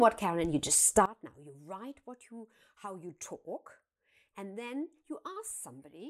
what, Carolyn? You just start now. You write what you, how you talk, and then you ask somebody